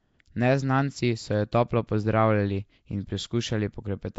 Neznanci so jo toplo pozdravljali in poskušali poklepetati